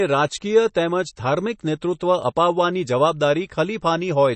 રાજકીય તેમજ ધાર્મિક નેતૃત્વ અપાવવાની જવાબદારી ખલીફાની હોય